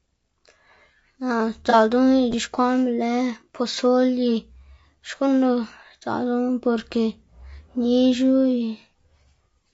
sdzaꞌl ldoꞌná ix̱ixkwaꞌná be lë posol y xkuꞌn lo sdzaꞌl ldoꞌnu porke nixu y.